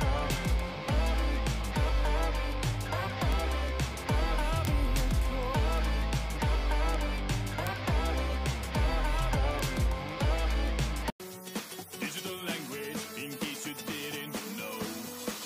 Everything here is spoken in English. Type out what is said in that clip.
language in case you didn't know.